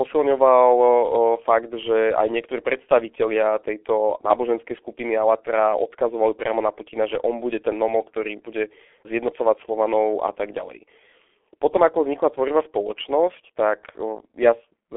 posilňoval fakt, že aj niektorí predstavitelia tejto náboženskej skupiny Alatra odkazovali priamo na Putina, že on bude ten nomo, ktorý bude zjednocovať Slovanov a tak ďalej. Potom, ako vznikla tvorivá spoločnosť, tak ja